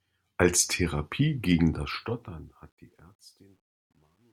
Als Therapie gegen das Stottern hat die Ärztin Manuel